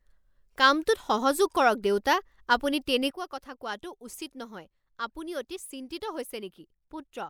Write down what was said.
কামটোত সহযোগ কৰক দেউতা। আপুনি তেনেকুৱা কথা কোৱাটো উচিত নহয়। আপুনি অতি চিন্তিত হৈছে নেকি? পুত্ৰ